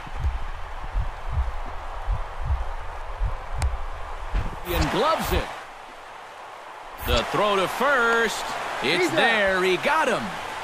And gloves it. The throw to first. It's there. He got him.